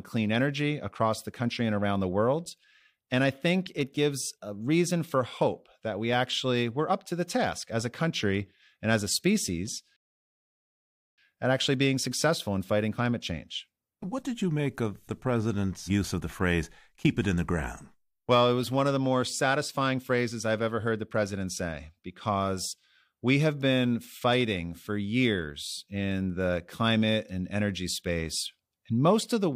clean energy across the country and around the world. And I think it gives a reason for hope that we actually we're up to the task as a country and as a species at actually being successful in fighting climate change. What did you make of the president's use of the phrase keep it in the ground? Well, it was one of the more satisfying phrases I've ever heard the president say because we have been fighting for years in the climate and energy space and most of the